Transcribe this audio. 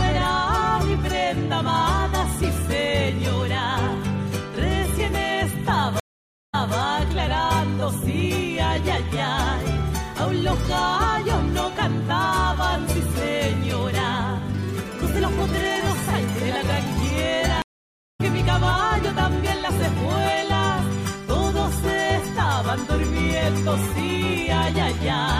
ver a mi prenda amada, sí señora. Recién estaba aclarando, sí, ay, ay, ay. Aún los gallos no cantaban, sí señora. no los potreros, ay, de la tranquera. Dejé mi caballo, también las espuelas. Todos estaban durmiendo, sí, ay, ay.